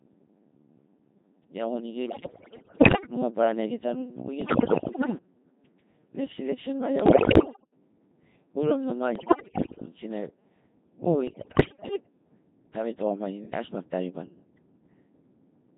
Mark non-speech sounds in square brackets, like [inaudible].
Geiagoni geri numa baranai getanuni, goi getugarekwamuni, neks ileksin ma geiagomani vau goi uramuna ma geraga genogoini, senagi goi asi [unintelligible] ta tavetugamagini asi maki taribani.